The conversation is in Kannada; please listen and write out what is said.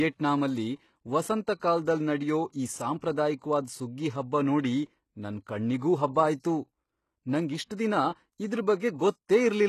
ವಿಯೆಟ್ನಾಮಲ್ಲಿ ವಸಂತಕಾಲ್ದಲ್ ನಡ್ಯೋ ಈ ಸಾಂಪ್ರದಾಯಿಕ್ವಾದ್ ಸುಗ್ಗಿ ಹಬ್ಬ ನೋಡಿ ನನ್ ಕಣ್ಣಿಗೂ ಹಬ್ಬ ಆಯ್ತು! ನಂಗ್ ಇಷ್ಟ್ ದಿನ ಇದ್ರ್ ಬಗ್ಗೆ ಗೊತ್ತೇ ಇರ್ಲಿಲ್ಲ.